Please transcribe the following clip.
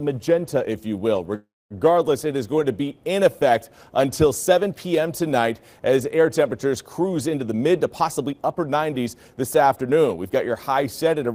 magenta, if you will. Regardless, it is going to be in effect until 7 p.m. tonight as air temperatures cruise into the mid to possibly upper 90s this afternoon. We've got your high set at